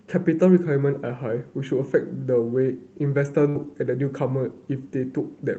capital requirement are high which would affect the way investor looked at the newcomer if they took that